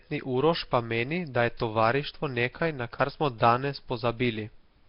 Uroš pa meni, da je tovarištvo nekaj, na kar smo danes pozabili.